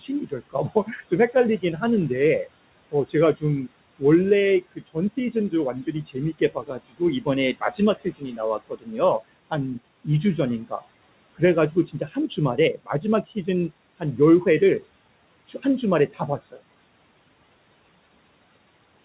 당신이 될까 뭐 좀 헷갈리긴 하는데 어 제가 좀 원래 그 전 시즌도 완전히 재밌게 봐가지고 이번에 마지막 시즌이 나왔거든요. 한 2주 전인가. 그래가지고 진짜 한 주말에 마지막 시즌 한 열회를 한 주말에 다 봤어요.